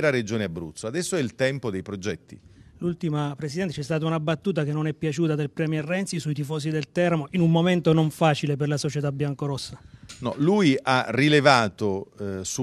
regione Abruzzo. Adesso è il tempo dei progetti. L'ultima, Presidente, c'è stata una battuta che non è piaciuta del Premier Renzi sui tifosi del Teramo in un momento non facile per la società biancorossa. No, lui ha rilevato eh, su